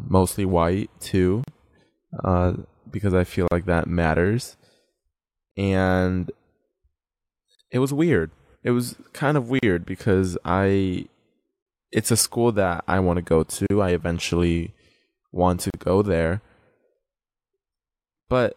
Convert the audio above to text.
mostly white too, uh, because I feel like that matters. And it was weird. It was kind of weird because I, it's a school that I want to go to. I eventually want to go there. But